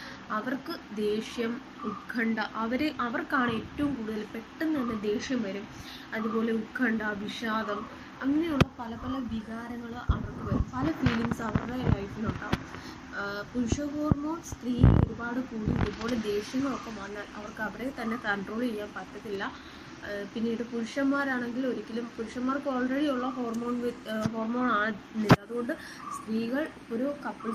അവർക്ക് ദേഷ്യം ഉത്കണ്ഠ അവർ അവർക്കാണ് ഏറ്റവും കൂടുതൽ പെട്ടെന്ന് തന്നെ ദേഷ്യം വരും അതുപോലെ ഉത്കണ്ഠ വിഷാദം അങ്ങനെയുള്ള പല പല വികാരങ്ങൾ അവർക്ക് വരും പല ഫീലിങ്സ് അവരുടെ ലൈഫിലുണ്ടാവും പുരുഷ ഹോർമോൺ സ്ത്രീ ഒരുപാട് കൂടി ഇതുപോലെ ദേഷ്യങ്ങളൊക്കെ വന്നാൽ അവർക്ക് അവരെ തന്നെ കൺട്രോൾ ചെയ്യാൻ പറ്റത്തില്ല പിന്നീട് പുരുഷന്മാരാണെങ്കിൽ ഒരിക്കലും പുരുഷന്മാർക്ക് ഓൾറെഡി ഉള്ള ഹോർമോൺ ഹോർമോൺ ആണില്ല അതുകൊണ്ട് സ്ത്രീകൾ ഒരു